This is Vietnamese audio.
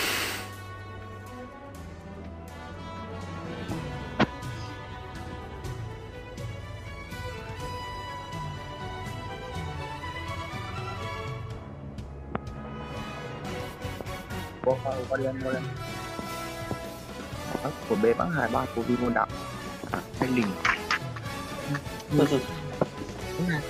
qua qua qua lên của b bắn hai ba của Vimon đạo hay lình